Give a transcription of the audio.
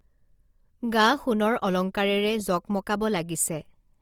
গা সোণৰ অলঙ্কাৰেৰে জকমকাব লাগিছে